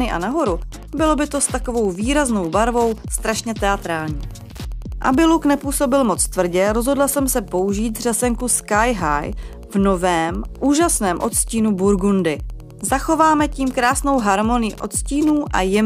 a nahoru, bylo by to s takovou výraznou barvou strašně teatrální. Aby luk nepůsobil moc tvrdě, rozhodla jsem se použít řasenku Sky High v novém, úžasném odstínu Burgundy. Zachováme tím krásnou harmonii odstínů a jemný